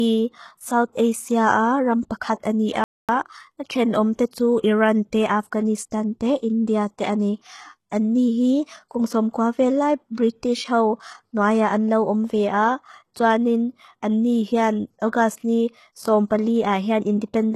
hi South Asia a, rampakhat ani a, na chen om tetu Iran te, Afghanistan te, India te ani. Ani hi, kung som Kwavelai, British hau, noaya anlaw om ve a. Tuanin, ani hian, August ni, som Bali a, hian Independence,